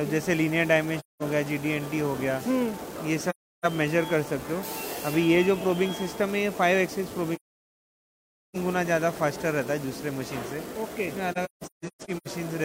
जैसे linear dimension हो गया जी डी एन टी हो गया हम्म। ये सब आप मेजर कर सकते हो अभी ये जो प्रोबिंग सिस्टम है ये फाइव एक्सिस प्रोबिंग तीन गुना ज़्यादा फास्टर रहता है दूसरे मशीन से ओके okay. अलग अलग साइजेस की मशीन्स